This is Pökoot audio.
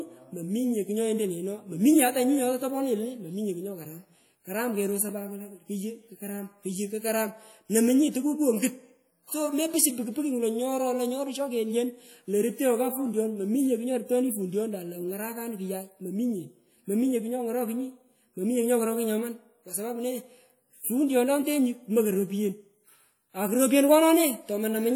mominye kugh nyoendeleno mominye ata nyi nyotoponenyi lone mominye kugh nyokaram karam kerosoi pat lo kuyu kukaram kuyu kukaram nomunyi tukuku ongat so mepushu puki pukingu lo nyoro lo nyorishot kelyon lo rupteo kapundion mominye kugh nyorupteo nunyi pundiyonta lo ngarakanu kuyay mominye mominye kugh nyongorokunyi imominye kugh nyongorokunyi kwa sapu ne punduyontonetengu kumokoi ropuyen akuropuyen kono ne tomonomunyinye